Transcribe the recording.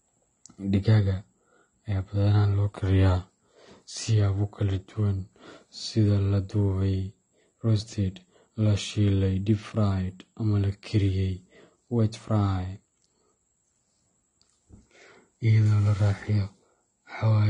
Digaagga ayaa badanaa loo kariyaa siyaabo kala duwan sida la dubay roasted, la shiilay deep fried, ama la kariyay wet fry, iyadoo la raaciyo